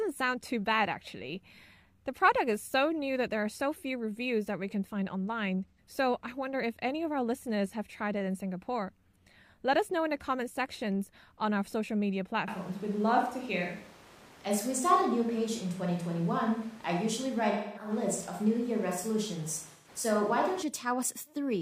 sound too bad actually. The product is so new that there are so few reviews that we can find online, so I wonder if any of our listeners have tried it in Singapore. Let us know in the comment sections on our social media platforms. We'd love to hear. As we start a new page in 2021, I usually write list of New Year resolutions. So, why don't you tell us three